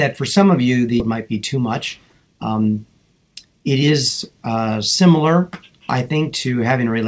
that for some of you, the might be too much. Um, it is uh, similar, I think, to having a